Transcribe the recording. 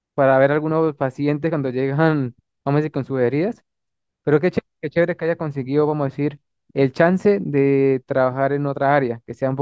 para ver algunos pacientes cuando llegan, vamos a decir, con sus heridas. Pero qué chévere, qué chévere que haya conseguido, vamos a decir, el chance de trabajar en otra área, que sea un